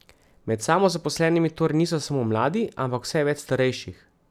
Med samozaposlenimi torej niso samo mladi, ampak vse več starejših.